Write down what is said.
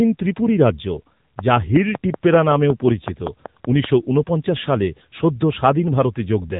ত্রিপুরি রাজ্য, যা হিল টিপ্পেরা নামেও পরিচিত, উনিশশো ঊনপঞ্চাশ সালে সদ্য স্বাধীন ভারতে যোগ